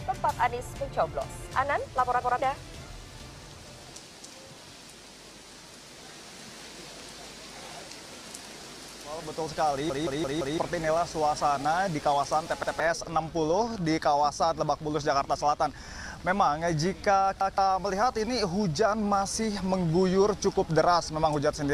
tempat Anies mencoblos. Anan, laporan Anda. Betul sekali, memang seperti inilah suasana di kawasan TPS 60 di kawasan Lebak Bulus, Jakarta Selatan. Memang eh, jika kita melihat ini hujan masih mengguyur cukup deras. Memang hujan sendiri